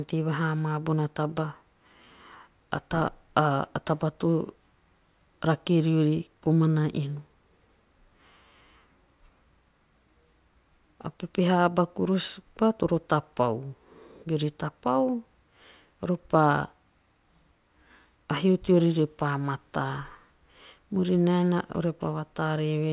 vaha maa bona taba ata a tata to rake riori komana inu. A pepeha aba kurus bau toro tapau. Beori tapau. ore pa a hio teori repa mataa/murinae ore pa vatore vuen